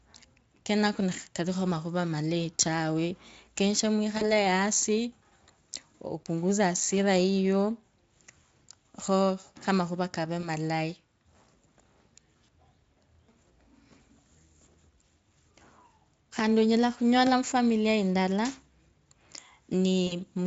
kenako shikalikekho mokhura malayi tawi kenyeshe yosi opunguse asira yiyo khamakhura kawe malayi khandi onyesa khunyola mufalia indila